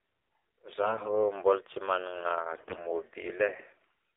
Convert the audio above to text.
Zaho mbola tsy managna tomobile e